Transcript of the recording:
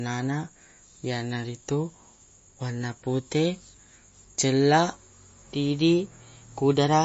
warnana yanaritu warna putte, cellaq, ridi, kudaraq,